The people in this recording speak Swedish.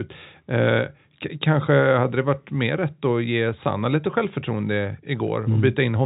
ut. Eh, kanske hade det varit mer rätt att ge Sanna lite självförtroende igår och mm. byta in